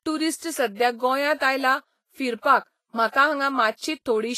tourist सद्या गोंयात आयलां फिरपाक म्हाका हांगा मातशी थोडिशी